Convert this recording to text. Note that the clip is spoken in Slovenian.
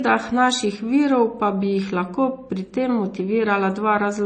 naših virov pa bi jih lahko pri tem motivirala dva